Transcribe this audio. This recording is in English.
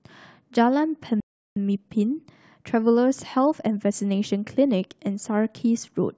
Jalan Pemimpin Travellers' Health and Vaccination Clinic and Sarkies Road